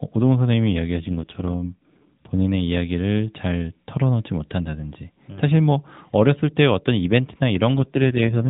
어, 오동 선생님이 이야기하신 것처럼 본인의 이야기를 잘 털어놓지 못한다든지 음. 사실 뭐 어렸을 때 어떤 이벤트나 이런 것들에 대해서는